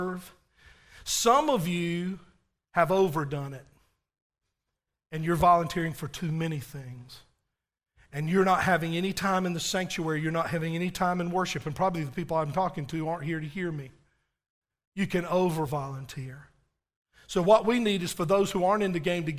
Some of you have overdone it, and you're volunteering for too many things. And you're not having any time in the sanctuary, you're not having any time in worship, and probably the people I'm talking to aren't here to hear me. You can over volunteer. So, what we need is for those who aren't in the game to